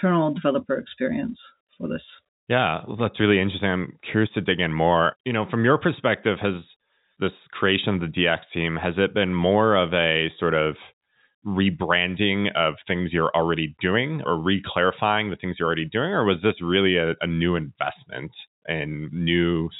internal developer experience for this. Yeah, well, that's really interesting. I'm curious to dig in more. You know, from your perspective, has this creation of the DX team has it been more of a sort of rebranding of things you're already doing or reclarifying the things you're already doing, or was this really a, a new investment and new